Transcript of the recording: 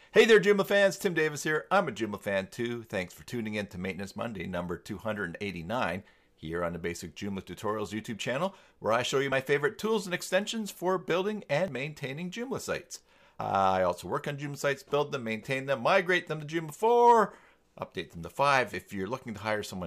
Hey there Joomla fans, Tim Davis here. I'm a Joomla fan too. Thanks for tuning in to Maintenance Monday number 289 here on the Basic Joomla Tutorials YouTube channel where I show you my favorite tools and extensions for building and maintaining Joomla sites. I also work on Joomla sites, build them, maintain them, migrate them to Joomla 4, update them to 5. If you're looking to hire someone